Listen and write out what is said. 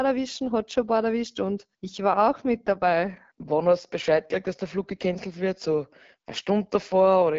erwischen, hat schon ein paar erwischt und ich war auch mit dabei. Wann hast du Bescheid gekriegt, dass der Flug gecancelt wird? So eine Stunde davor oder